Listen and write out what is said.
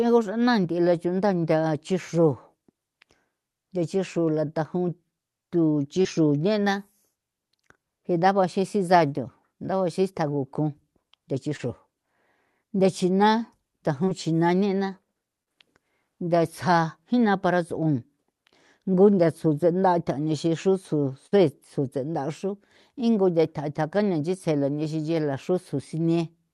nguxra na nth'ila chunda ntha ngachixru ntha nchixru la nthajon tho nchixru ne'na jinda jua nchi xi tjaa tho ntha uxi tjagon kon thachixro nthachinaa thajon china nena nthatsa jina'a para ngo ncha tsu tsenthaa tja nixi xrutsu se tjsu tsenda xro ingu nche tha tha kjenna nchisela nixin nchela xruso sine